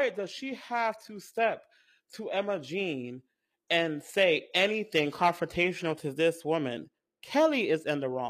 right does she have to step to Emma Jean and say anything confrontational to this woman? Kelly is in the wrong.